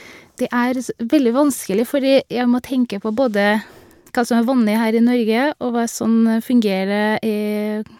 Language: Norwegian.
Det er s veldig vanskelig, fordi jeg må tenke på både hva som er vanlig her i Norge, og hva som fungerer i